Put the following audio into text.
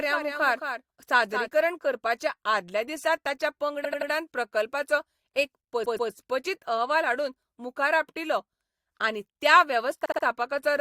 अधिकाऱ्यांमुखार सादरीकरण करपाच्या आदल्या दिसा ताच्या पंगडान प्रकल्पाचो एक पचपचीत अहवाल हाडून मुखार आपटिलो. आनी त्या वेवस्थापकाचो